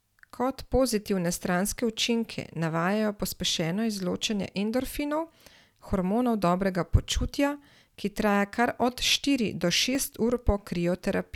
Kot pozitivne stranske učinke navajajo pospešeno izločanje endorfinov, hormonov dobrega počutja, ki traja kar od štiri do šest ur po krioterapiji.